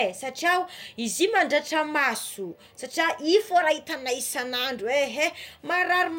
satri ao izy io mandratra maso, satria io fogna raha itagnao isanandro ee marary